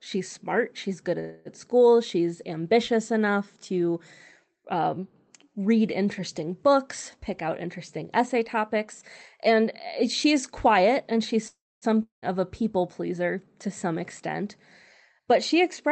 She's smart. She's good at school. She's ambitious enough to um, read interesting books, pick out interesting essay topics, and uh, she's quiet and she's something of a people pleaser to some extent. But she expresses